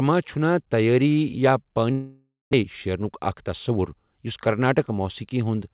دھرما چھُنا تیٲری یا پٲنۍ شیٚرنُک اکھ تَصَوُر یُس کرناٹک موسیقی ہنٛدۍ